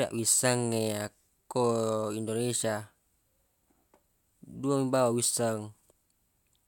iyyaq wissengnge akko indonesia dua mi bawang wisseng